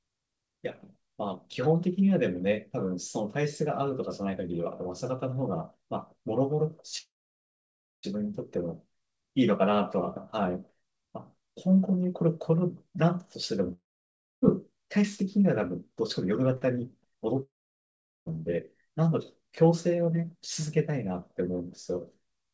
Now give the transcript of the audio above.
いや、まあ、基本的にはでもね、多分、その体質が合うとかじゃない限りは、朝方の方が、まあ、もろもろ社自分にとってもいいのかなとは、はい。まあ、今後ね、これ、このランプとしてでも、分、体質的には多分、どっちかというと夜型に戻っうんで、なので、強制をね、し続けたいなって思うんですよ。